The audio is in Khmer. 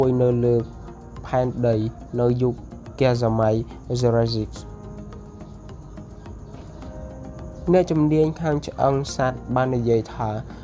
ួយនៅលើផែនដី នៅយុគកែសម័យ Jurassic អ្នកជំនាញខាងឆ្អឹងសត្វបាននិយាយថា